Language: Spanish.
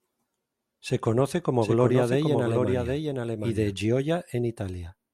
Se conoce como 'Gloria Dei' en Alemania y de 'Gioia' en Italia.